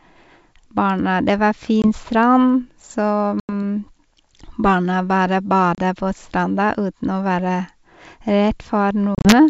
barna Det var fin strand, så og barna bare bada på stranda uten å være redd for noe.